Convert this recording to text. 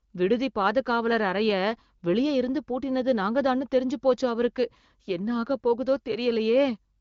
விடுதி பாதுகாவலர் அறைய வெளிய இருந்து பூட்டினது நாங்க தான்னு தெரிஞ்சு போச்சு அவருக்கு. என்ன ஆகப் போகுதோ தெரிலேயே.